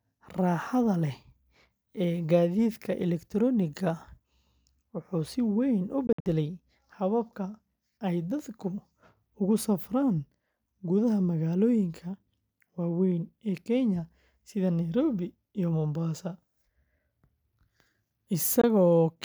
raaxada leh ee gaadiidka elektarooniga ah, wuxuu si weyn u beddelay habka ay dadku ugu safraan gudaha magaalooyinka waaweyn ee Kenya sida Nairobi iyo Mombasa, isagoo